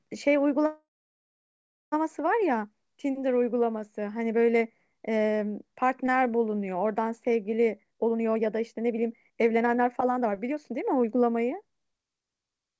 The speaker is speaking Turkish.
şey uygulaması var ya, Tinder uygulaması. Hani böyle ee, partner bulunuyor, oradan sevgili olunuyor ya da işte ne bileyim evlenenler falan da var. Biliyorsun değil mi o uygulamayı?